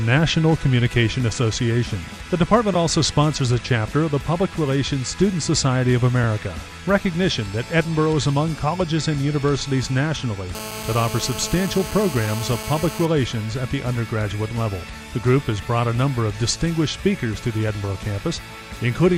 National Communication Association. The department also sponsors a chapter of the Public Relations Student Society of America, recognition that Edinboro is among colleges and universities nationally that offer substantial programs of public relations at the undergraduate level. The group has brought a number of distinguished speakers to the Edinboro campus, including